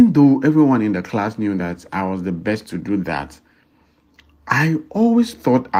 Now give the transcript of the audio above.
though everyone in the class knew that I was the best to do that, I always thought